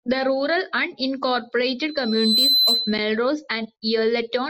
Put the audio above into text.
The rural unincorporated communities of Melrose and Earleton